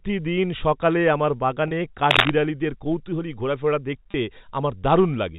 প্রতিদিন সকালে আমার বাগানে কাঠবিড়ালিদের কৌতূহলী ঘোরাফেরা দেখতে আমার দারুণ লাগে।